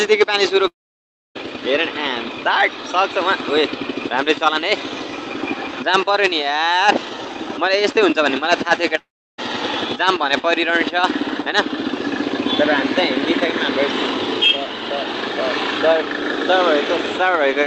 बजीदेखि पानी सुरु हेर एन्ड दाट सक्छ उहाँ उयो राम्रै चलाने है जाम पऱ्यो नि यार मलाई यस्तै हुन्छ भने मलाई थाहा थियो केटा जाम भने परिरहनु छ होइन तर हामी चाहिँ हिँड्दै छैन हाम्रो सरहरूको भएको